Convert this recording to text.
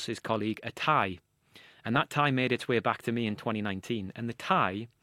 his colleague, a tie. And that tie made its way back to me in 2019. And the tie